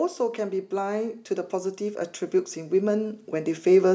also can be blind to the positive attributes in women when they favour